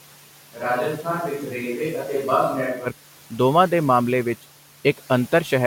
ਰਾਜਸਥਾਨ ਵਿੱਚ ਰੇਲਵੇ ਅਤੇ bus network ਦੋਵਾਂ ਦੇ ਮਾਮਲੇ ਵਿੱਚ ਇੱਕ ਅੰਤਰ ਸ਼ਹਿਰ